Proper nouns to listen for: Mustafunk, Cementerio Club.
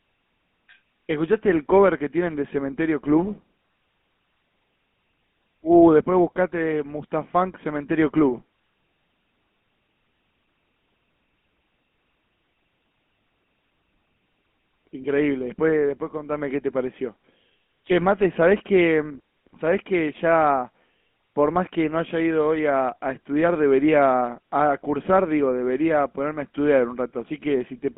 escuchaste el cover que tienen de Cementerio Club? Uh, después buscate Mustafunk Cementerio Club. Increíble. Después, después contame qué te pareció. Che, Mate, ¿sabés que, sabés que ya por más que no haya ido hoy a, a estudiar, debería, a cursar, digo, debería ponerme a estudiar un rato. Así que si te